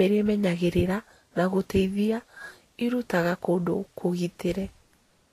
ĩmenyagĩrĩra na gũteithia ĩrutaga kũndũ kũgitĩre